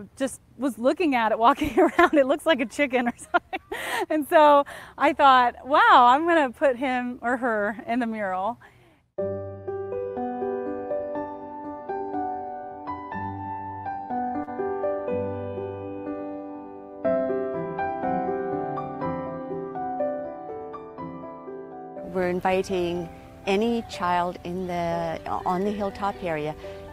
just was looking at it, walking around. It looks like a chicken or something. and so I thought, wow, I'm going to put him or her in the mural. We're inviting any child in the, on the hilltop area